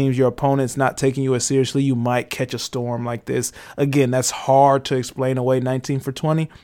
your opponents not taking you as seriously you might catch a storm like this again that's hard to explain away 19 for 20